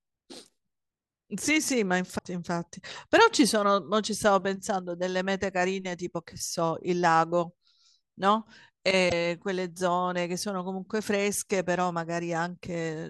Sì, sì, ma infatti, infatti. Però ci sono, mo ci stavo pensando, delle mete carine, tipo, che so, il lago, no? E quelle zone che sono comunque fresche, però magari anche